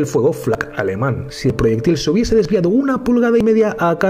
el fuego flak alemán. Si el proyectil se hubiese desviado una pulgada y media a